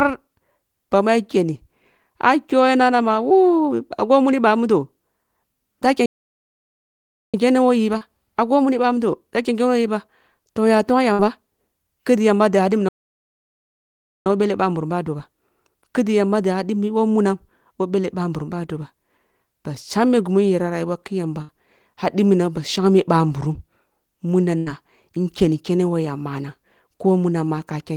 bamuya keni ai kyo ya nana ma wuh ah go muni ъamudo da ken kene woh yi bah ango muni bamudo da ken kene woh yi ba toh nya tong yamba ki di yamba di hadi minam woh ъele ъanburum bado ba kidi yamba di hadi bi who munam who ъele ъa nburum ba do ba, ba shangme ghi mun year rayuwa ki yamba had i minam woh ba shangme ъan nburumhadi minam woh ba shangme ъah nburum munana nkeni kene